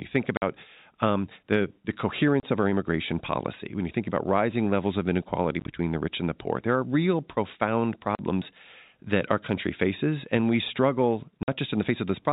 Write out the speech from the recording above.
you think about um, the the coherence of our immigration policy, when you think about rising levels of inequality between the rich and the poor, there are real profound problems that our country faces, and we struggle not just in the face of those